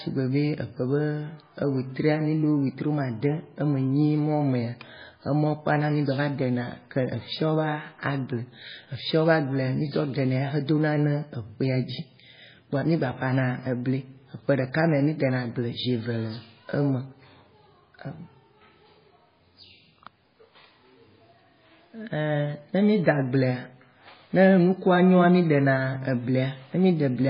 sigbe be eƒe be wetria, miɖo wetri ame ade, ame enyi mɔwo mea, emɔwo kpana mì gba va dena kele efiɔ ba agble. Efiɔ ba gblea mì trɔ dena ya hedona ne eƒeadzi. Kpoa mì gba ƒana ebli. Ƒe ɖeka mea, mì dena agble gi eve le eme. Ne mì de agblea, ne nukua nyoa, mì ɖena eblia, ne mì ɖe eblia,